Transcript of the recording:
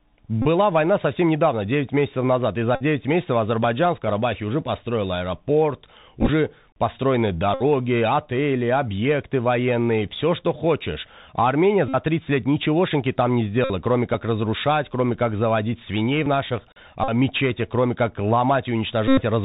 была война совсем недавно, 9 месяцев назад, и за 9 месяцев Азербайджан в Карабахе уже построил аэропорт, уже Построены дороги, отели, объекты военные, все, что хочешь. А Армения за 30 лет ничегошеньки там не сделала, кроме как разрушать, кроме как заводить свиней в наших а, мечетях, кроме как ломать и уничтожать и